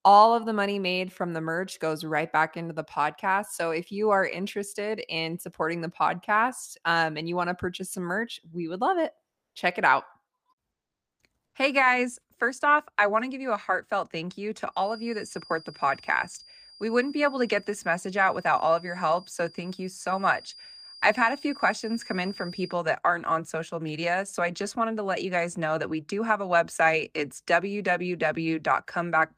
all of the money made from the merch goes right back into the podcast. So if you are interested in supporting the podcast um, and you want to purchase some merch, we would love it. Check it out. Hey guys, First off, I want to give you a heartfelt thank you to all of you that support the podcast. We wouldn't be able to get this message out without all of your help, so thank you so much. I've had a few questions come in from people that aren't on social media, so I just wanted to let you guys know that we do have a website. It's www.comebackpodcast.org.